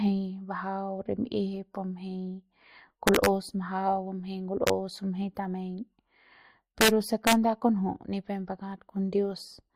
majau rim'iejep bumjeiñ kul'us majau bumjeiñ ngul'us bumjeiñ tameiñ pero se nda kunju ni pep bakat kon dios